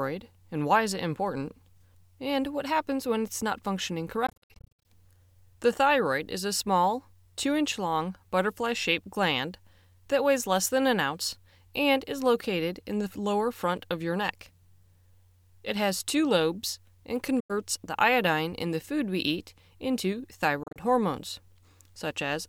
and why is it important? And what happens when it's not functioning correctly? The thyroid is a small, 2 inch long, butterfly shaped gland that weighs less than an ounce and is located in the lower front of your neck. It has two lobes and converts the iodine in the food we eat into thyroid hormones, such as